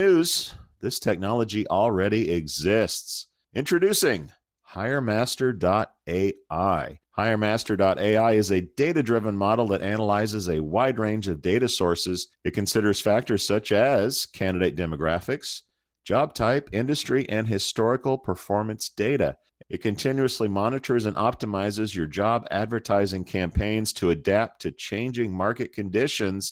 news. This technology already exists. Introducing HireMaster.ai. HireMaster.ai is a data driven model that analyzes a wide range of data sources. It considers factors such as candidate demographics, job type, industry, and historical performance data. It continuously monitors and optimizes your job advertising campaigns to adapt to changing market conditions